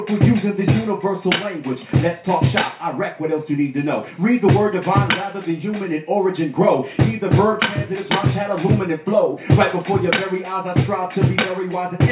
using this universal language let's talk shop I wreck what else you need to know read the word divine rather than human in origin grow. Either bird transits, rhymes had aluminum flow. Right before your very eyes, I strive to be very wise and